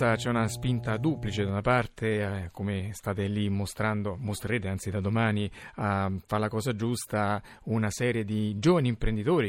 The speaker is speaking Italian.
c'è una spinta duplice, da una parte eh, come state lì mostrando, mostrerete anzi da domani a fare la cosa giusta una serie di giovani imprenditori